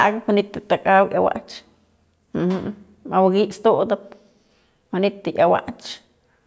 padakëp manytë yë tëkëkaw awachë, mawëki'its tutëp manytë yë awach.